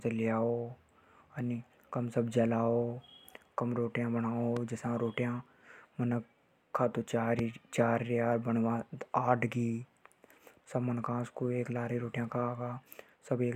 लानी चाहिए। जतनी रोटियां खावे